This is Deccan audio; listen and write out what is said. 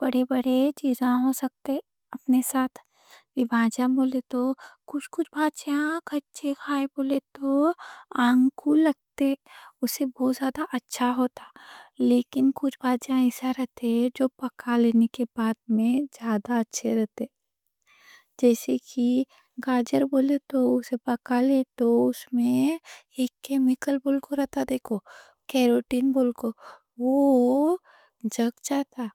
بڑے بڑے چیزاں ہو سکتے اپنے ساتھ کچھ کچھ بھاجیاں کچے کھائے بولے تو آنکو لگتے، اس سے بہت اچھا ہوتا لیکن کچھ بھاجیاں ایسا رہتے جو پکا لینے کے بعد میں زیادہ اچھے رہتے جیسے کہ گاجر بولے تو، اسے پکا لی تو اس میں ایک کیمیکل کیروٹین بولتے، وہ جگ جاتا،